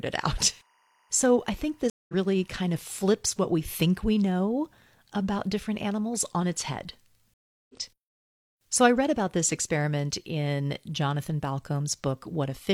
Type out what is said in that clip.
it out. So I think this really kind of flips what we think we know about different animals on its head, right? So I read about this experiment in Jonathan Balcombe's book, What a